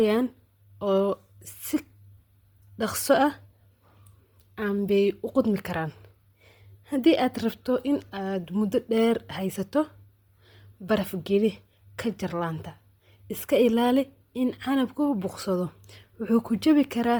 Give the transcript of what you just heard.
qoyan oo sii dhaqso aah anbey uu qodmii karan hadii aad rabto iin aad muda dher haysato baraf gaali kajar laanta iska ilaali iin canabku buqsaado wuxu kujawi kara